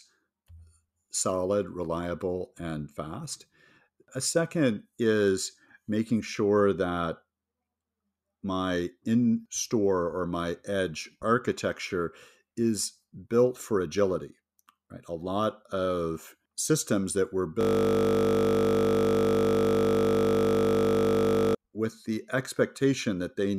solid, reliable, and fast. A second is making sure that my in store or my edge architecture is built for agility, right? A lot of systems that were with the expectation that they